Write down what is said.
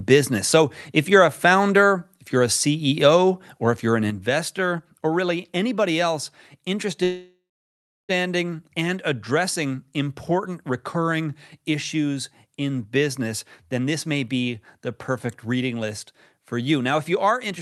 business. So if you're a founder, you're a CEO or if you're an investor or really anybody else interested understanding and addressing important recurring issues in business, then this may be the perfect reading list for you. Now, if you are interested in